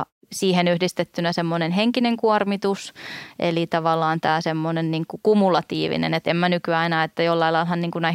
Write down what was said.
siihen yhdistettynä semmoinen henkinen kuormitus, eli tavallaan tämä semmoinen niin kuin kumulatiivinen, että en mä nykyään enää, että jollain lailla niin kuin näihin